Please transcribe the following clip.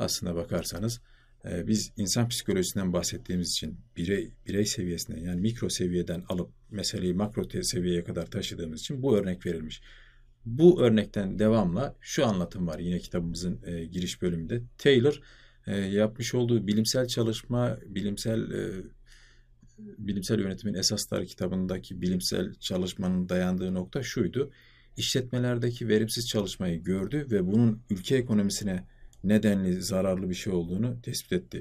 aslına bakarsanız e, biz insan psikolojisinden bahsettiğimiz için birey birey seviyesinden yani mikro seviyeden alıp meseleyi makro seviyeye kadar taşıdığımız için bu örnek verilmiş. Bu örnekten devamla şu anlatım var yine kitabımızın e, giriş bölümünde. Taylor e, yapmış olduğu bilimsel çalışma, bilimsel e, bilimsel yönetimin esasları kitabındaki bilimsel çalışmanın dayandığı nokta şuydu. İşletmelerdeki verimsiz çalışmayı gördü ve bunun ülke ekonomisine nedenli zararlı bir şey olduğunu tespit etti.